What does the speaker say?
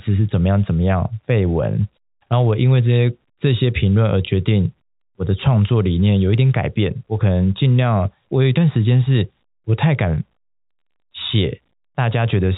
字是怎么样怎么样废文，然后我因为这些这些评论而决定我的创作理念有一点改变。我可能尽量我有一段时间是。不太敢写大家觉得